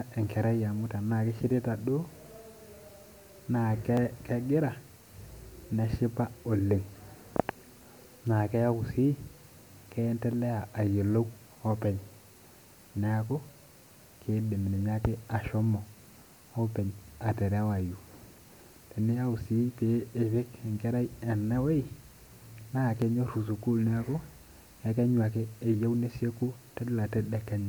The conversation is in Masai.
enkerai amu tenaa kishirita duo naa kegira neshipa oleng naa keendelea sii ayiolou openy ,neeku keidim ninye ashomo ake openy aterewayu ,tiniyau sii pee ipik enkerai eneweji naa kenyoru sukul neeku ekenyu ake eyieu neyeku Kila tedekenya